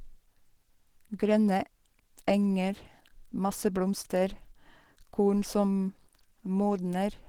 Grønne enger, masse blomster, korn som modner,